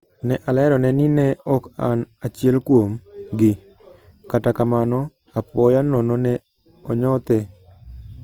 Ne alerone ni ne ok an achiel kuom "gi", kata kamano, apoya nono ne onyothe